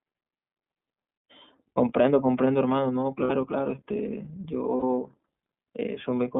comprendo, comprendo, hermano. No, claro, claro. Este, yo eh, soy muy